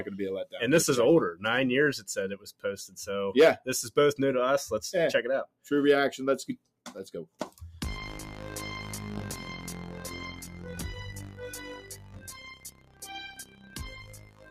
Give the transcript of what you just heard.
going to be a letdown. And this is older, nine years. It said it was posted. So yeah, this is both new to us. Let's yeah. check it out. True reaction. Let's go. Let's go.